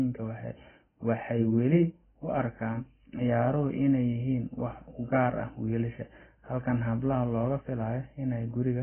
waxay weli u arkaan ciyaaruhu inay yihiin wax u gaar ah wiilasha, halka hablaha looga filayo in ay guriga